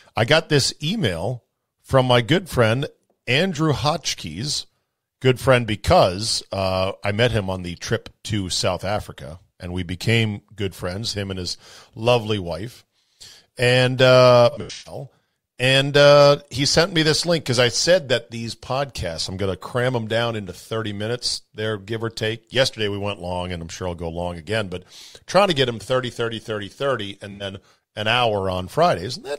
I got this email from my good friend Andrew Hotchkeys. Good friend because uh, I met him on the trip to South Africa and we became good friends, him and his lovely wife and uh, Michelle. And uh, he sent me this link because I said that these podcasts, I'm going to cram them down into 30 minutes there, give or take. Yesterday we went long, and I'm sure I'll go long again, but trying to get them 30, 30, 30, 30, and then an hour on Fridays. And that,